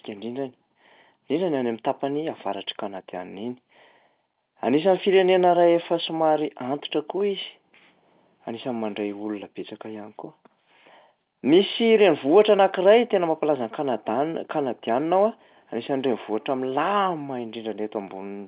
indrindrany, indrindra ny am'tapany avaratry kanadiana iny. Anisan'ny firenena ray efa somary antittra koa izy, anisan'ny mandray olona betsaka ihany koa. Misy renivohitra anankiray tena mampalaza ny kanadan- kanadiana ao a, anisan'ny renivohitra milamina indrindrany eto ambonin'ny